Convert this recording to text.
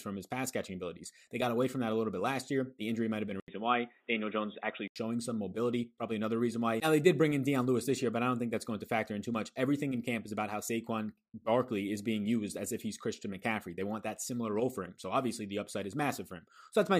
from his pass catching abilities. They got away from that a little bit last year. The injury might have been a reason why. Daniel Jones actually showing some mobility, probably another reason why. Now, they did bring in Dion Lewis this year, but I don't think that's going to factor in too much. Everything in camp is about how Saquon Barkley Barkley is being used as if he's Christian McCaffrey. They want that similar role for him. So obviously the upside is massive for him. So that's my